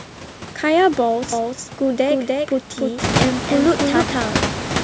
Kaya Balls Gudeg Putih and Pulut Tatal